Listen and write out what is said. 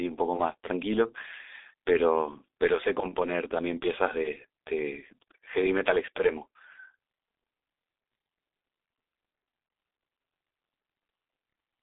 un poco más tranquilo pero, pero sé componer también piezas de, de heavy metal extremo.